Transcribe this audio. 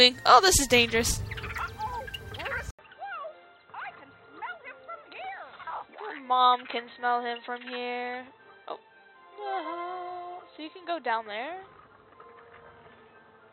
Oh, this is dangerous. mom can smell him from here. Oh. So you can go down there?